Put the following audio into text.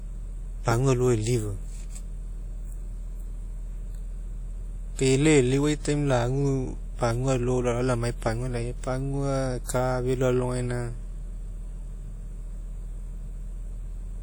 pagua alo elifu. Ke lau e'eleuai time lalao lamai pagua alo ekafelo alogaina